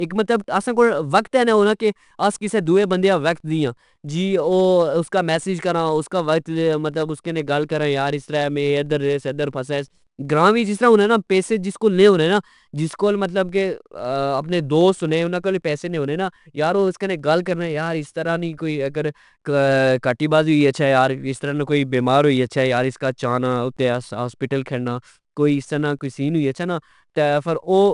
اک مطلب اسا کول وقت تہ نہ ہونا کہ آس کسہ دؤئے بندے کی وقت دیا۔ جی اسکا میسج کرا اسکا وائی مطلب کہ اسکا گل کرا یار اسطرہ میں ادھر صدر پھسیاس، گراں وچ اسطرع ہونا نا پیسے جس کول نے ہونے نا جس کول مطلب کہ اپنے دوست ہونے انا کول وی پیسے نی ہونے نا ،یار او گل کرنے یار استرہ نی کوئی اگر کٹی بازی ہوئی گچھہ یار اسطرع نا کوئی بیمار ہوئی گچھہ یار اسکا چانا اتھے ہاسپٹل کھڑنا کوئی اس طرع نا سین ہوئی گچھہ نا تہ فر او